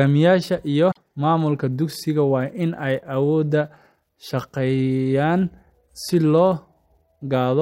Hogaamiyayaasha iyo maamulka dugsigu waa in ay wada shaqeeyaan si loo gaadho